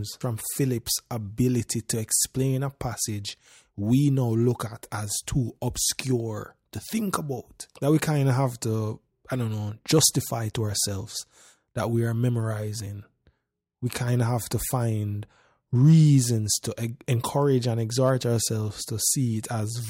from Philip's ability to explain a passage we now look at as too obscure to think about. That we kind of have to, I don't know, justify to ourselves that we are memorizing. We kind of have to find reasons to encourage and exhort ourselves to see it as